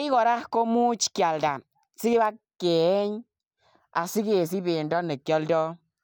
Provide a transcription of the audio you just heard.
kora komuch kialda siwakeeny asikesich bendo ne kialdo.